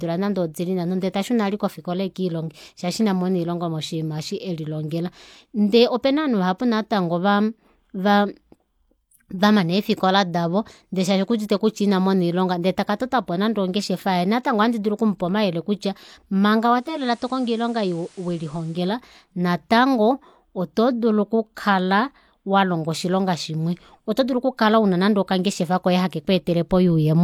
nande odili nhano ndee tashuna vali kofikola ashike ekiilonge hsaashi ina mona oilonga moshinima eshi elilongela ndee opena ovanhu vahapu natango va va vamana eefikola davo ndee shaashi okuudite kutya ina mona oilonga ndee taka totapo nande ongeshefa yaye natango ohandi dulu okumupa omayele kutya manga wateelela tokongo oilonga oyo welilongela natango oto dulu okukala walonga oshilonga shimwe otodulu okukala una nande okangeshefa koye hake kweetelepo oyuuyemo